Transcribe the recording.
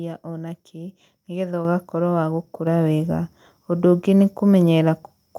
ria onakĩ nĩgetha ũgakũra wega, ũndũ ũngĩ nĩ kũũmenyerera